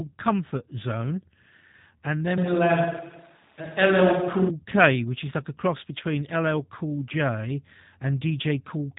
Comfort Zone, and then we'll have uh, LL Cool K, which is like a cross between LL Cool J and DJ Kool